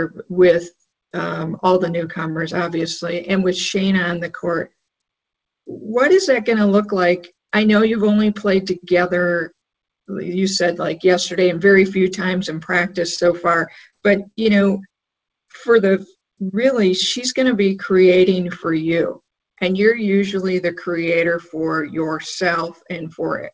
year with um, all the newcomers, obviously, and with Shaina on the court what is that going to look like? I know you've only played together, you said like yesterday, and very few times in practice so far. But, you know, for the really, she's going to be creating for you. And you're usually the creator for yourself and for